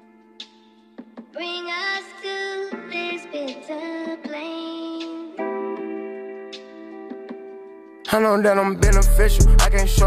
Bring us to this bitter plain. I know that I'm beneficial, I can't show